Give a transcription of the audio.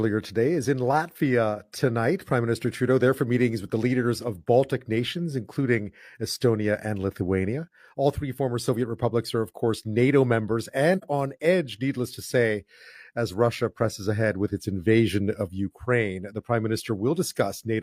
earlier today, is in Latvia tonight. Prime Minister Trudeau there for meetings with the leaders of Baltic nations, including Estonia and Lithuania. All three former Soviet republics are, of course, NATO members and on edge, needless to say, as Russia presses ahead with its invasion of Ukraine. The prime minister will discuss NATO's